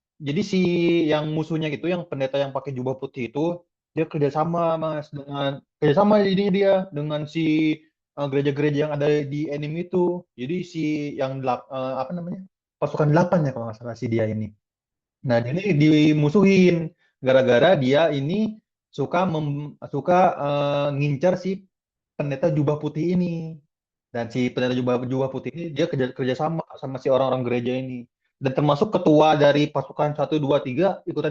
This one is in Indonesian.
jadi si yang musuhnya gitu, yang pendeta yang pakai jubah putih itu, dia kerjasama mas dengan kerjasama jadinya dia dengan si eh, gereja-gereja yang ada di anime itu. Jadi si yang delap- eh, apa namanya pasukan delapan ya kalau nggak salah si dia ini. Nah jadi dimusuhin gara-gara dia ini suka mem, suka eh, ngincar si pendeta jubah putih ini dan si pendeta jubah jubah putih ini dia kerja kerjasama sama si orang-orang gereja ini dan termasuk ketua dari pasukan Satu 2 3 ikutan